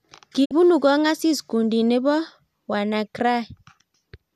kibunu kongasis kuundi neboo wanaacry